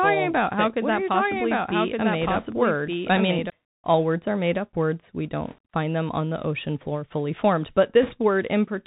people say, What are you talking about? How could that possibly be a made up word? I mean, all words are made up words. We don't find them on the ocean floor fully formed. But this word in